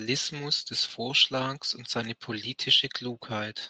Realismus des Vorschlags und seine politische Klugheit.